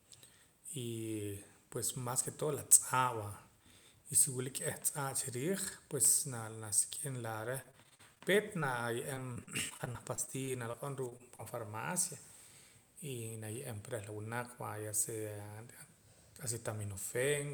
y pues mas ke todo la tz'aa' va y si wila k'eh tz'aa' chiriij pues na nasik'im lado reh peet naye'eem janaj pastilla naloq'om ruu' pan farmacia y naye'eem pa reh winaq va ya sea acetaminofén